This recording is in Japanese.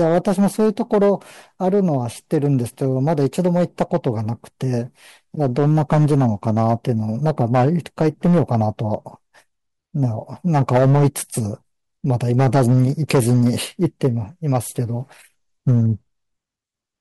や、私もそういうところあるのは知ってるんですけど、まだ一度も行ったことがなくて、いやどんな感じなのかなっていうのを、なんかまあ、一回行ってみようかなとは、ね、なんか思いつつ、まだ未だに行けずに 行っていまいますけど、うん。